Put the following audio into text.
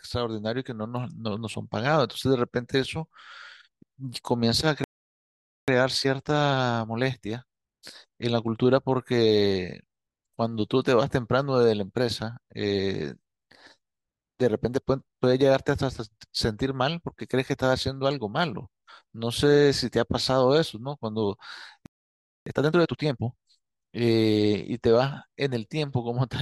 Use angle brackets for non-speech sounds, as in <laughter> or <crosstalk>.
extraordinario y que no nos, no nos son pagados. Entonces, de repente eso comienza a crear cierta molestia en la cultura porque cuando tú te vas temprano de la empresa, eh, de repente puede, puede llegarte hasta s- sentir mal porque crees que estás haciendo algo malo. No sé si te ha pasado eso, ¿no? Cuando estás dentro de tus tiempos eh, y te vas en el tiempo como <laughs> tal